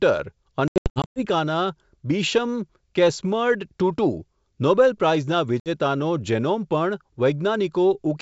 વેન્ટર, અને, આફ્રિકાનાં, bishop, Desmond Tutu, Nobel prize વિજેતાનો, જેનોમ પણ, વૈજ્ઞાનિકો,